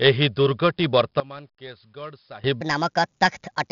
ଏହି ଦୁର୍ଗଟି ବର୍ତ୍ତମାନ କେସ୍‌ଗଡ୍‌ ସାହିବ୍ ନାମକ ତଖ୍‌ତ୍‌ ଅଟେ